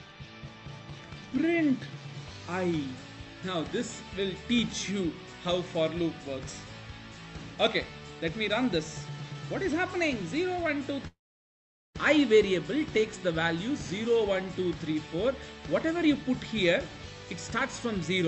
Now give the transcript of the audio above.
print i now this will teach you how for loop works okay let me run this what is happening 0 1 2 i variable takes the value 0 1 2 3 4 whatever you put here it starts from 0